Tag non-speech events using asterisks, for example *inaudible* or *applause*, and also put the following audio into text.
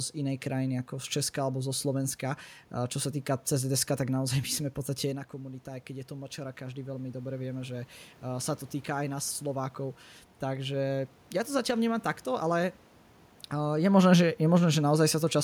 z inej krajiny ako z Česka alebo zo Slovenska. Eh, čo sa týka CZDS, tak naozaj *laughs* my sme v podstate jedna komunita, aj keď je to mačera, každý veľmi dobre vieme, že eh, sa to týka aj nás Slovákov. Takže ja to zatiaľ vnímam takto, ale je možné, že, je možné, že naozaj sa to časom